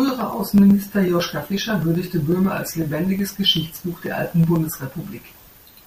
frühere Außenminister Joschka Fischer würdigte Böhme als „lebendiges Geschichtsbuch der alten Bundesrepublik“.